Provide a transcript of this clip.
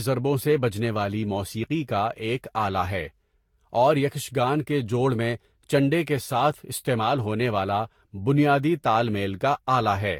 ضربوں سے بجنے والی موسیقی کا ایک آلہ ہے، اور یکشگان کے جوڑ میں چنڈے کے ساتھ استعمال ہونے والا بنیادی تال میل کا آلہ ہے۔